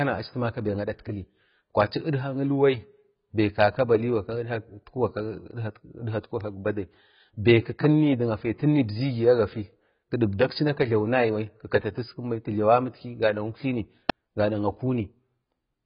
achi ta maki adtakili kwachi idkak ilwai bai kaka baliwa ka kidkatikili kak badai bai miyitkili dik afitkili ibzechi kidibdaksi ni ka jlabi nagi bai ka jlaba tiskin bai gadak uktlini gadak akuni